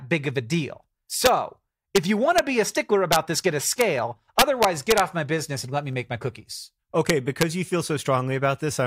big of a deal. So, if you want to be a stickler about this, get a scale. Otherwise, get off my business and let me make my cookies. Okay, because you feel so strongly about this,